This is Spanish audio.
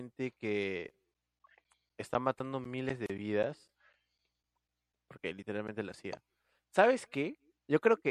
que está matando miles de vidas. Porque literalmente lo hacía. ¿Sabes qué? Yo creo que